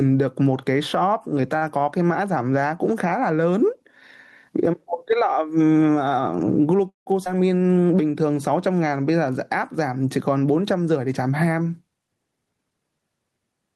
tìm được một cái shop người ta có cái mã giảm giá cũng khá là lớn một cái lọ ừm, à, glucosamine bình thường sáu trăm ngàn bây giờ áp giảm chỉ còn bốn trăm rưỡi để trảm ham